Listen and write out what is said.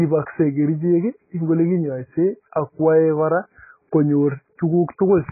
ripasei kerichek ii a komitei tuguk tukul